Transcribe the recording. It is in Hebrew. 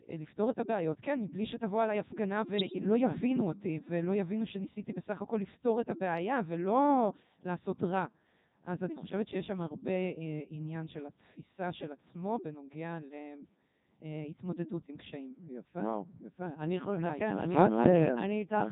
אה, לפתור את הבעיות, כן, מבלי שתבוא עליי הפגנה ולא יפה. לא יבינו mm. אותי, ולא יבינו שניסיתי בסך הכל לפתור את הבעיה ולא לעשות רע. אז אני חושבת שיש שם הרבה אה, עניין של התפיסה של עצמו בנוגע ל... אה, התמודדות עם קשיים. יפה, וואו. יפה. אני חושב, כן, אני, אני, אני אני איתך,